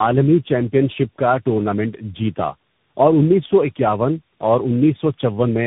عالمی championship کا tournament جیتا اور انیس سو اکیاون اور انیس سو چون میں